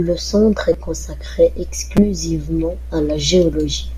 le centre est consacré exclusivement à la géologie.